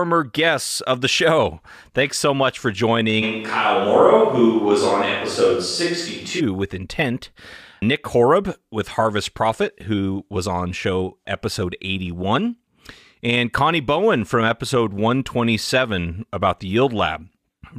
guests of the show. Thanks so much for joining Kyle Morrow, who was on episode 62 with Intent. Nick Horob with Harvest Profit, who was on show episode 81 and Connie Bowen from episode 127 about the Yield Lab.